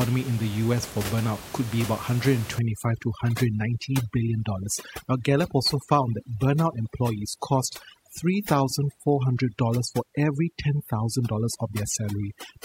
economy in the US for burnout could be about 125 to 190 billion dollars. Now Gallup also found that burnout employees cost $3,400 for every $10,000 of their salary